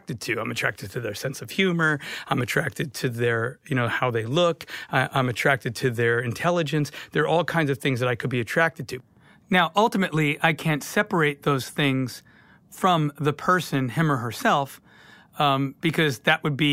to. I'm attracted to their sense of humor. I'm attracted to their, you know, how they look. I, I'm attracted to their intelligence. There are all kinds of things that I could be attracted to. Now, ultimately, I can't separate those things from the person, him or herself, um, because that would